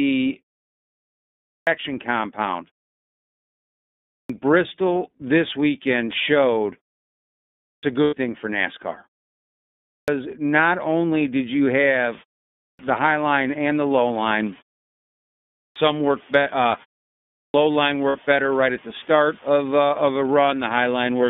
the the traction compound. think Bristol this weekend showed a good thing for NASCAR because not only did you have the high line and the low line, some work better. Uh, low line worked better right at the start of uh, of a run. The high line worked